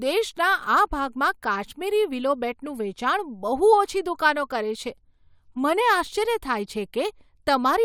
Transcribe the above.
દેશના આ ભાગમાં કાશ્મીરી વિલો બેટનું વેચાણ બહુ ઓછી દુકાનો કરે છે. મને આશ્ચર્ય થાય છે કે તમારી